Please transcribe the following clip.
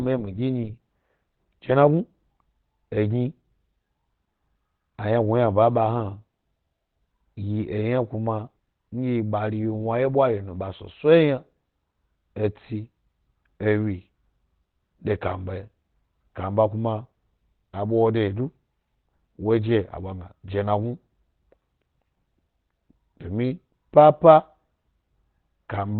mi wye mi dyi nyi jenagnu, egni kuma ndye gbari yi wna wyebwa yi nu ba sosai yna, etsi ewyi, de kamaba yi kamba kuma a bwa wo de yi du wo je a bwa gna jenagenur. Domi papa, kamba